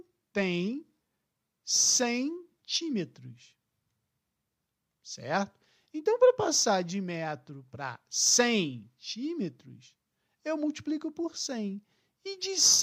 tem centímetros, certo? Então, para passar de metro para centímetros, eu multiplico por 100. E de